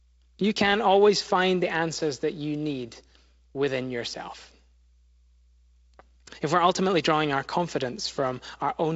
You can't always find the answers that you need within yourself if we're ultimately drawing our confidence from our own